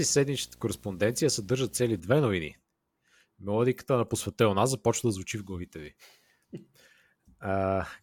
седмичната кореспонденция съдържа цели две новини. Мелодиката на у нас започва да звучи в главите ви. А,